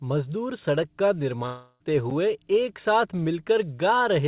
मज़दूर सड़क का निर्माण करते हुए एक साथ मिल कर गा रहे